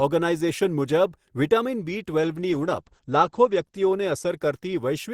organisation મુજબ, vitamin B ટ્વેલ્વની ઊણપ લાખો વ્યક્તિઓને અસર કરતી વૈશ્વિક